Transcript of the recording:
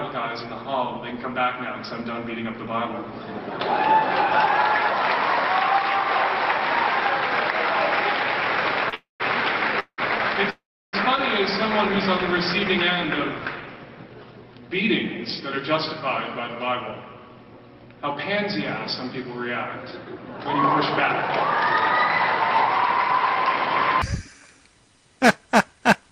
guys in the hall, they can come back now because I'm done beating up the Bible. It's funny as someone who's on the receiving end of beatings that are justified by the Bible, how pansy ass some people react when you push back.